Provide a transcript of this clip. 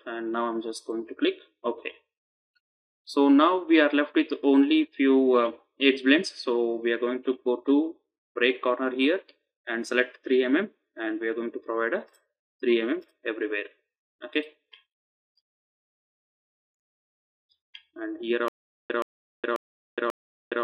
and now i'm just going to click ok so now we are left with only few uh, edge blends so we are going to go to break corner here and select 3 mm and we are going to provide a 3 mm everywhere okay and here